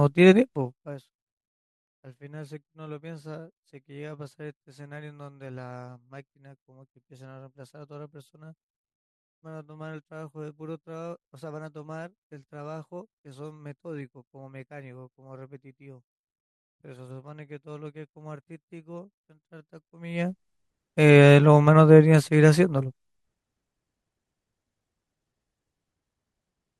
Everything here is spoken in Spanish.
tiene tiempo para eso. Al final, si uno lo piensa, si es que llega a pasar este escenario en donde las máquinas como que empiezan a reemplazar a todas las personas, van a tomar el trabajo de puro trabajo, o sea, van a tomar el trabajo que son metódicos, como mecánicos, como repetitivos. Pero se supone que todo lo que es como artístico, entre hartas comillas, eh, los humanos deberían seguir haciéndolo.